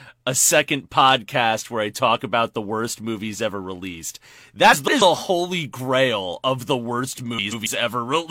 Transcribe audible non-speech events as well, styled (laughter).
a second podcast where I talk about the worst movies ever released. That is the holy grail of the worst movies ever (laughs)